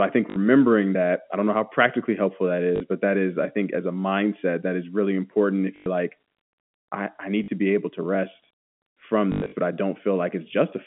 I think remembering that, I don't know how practically helpful that is, but that is, I think, as a mindset, that is really important if you're like, I, I need to be able to rest from this, but I don't feel like it's justified.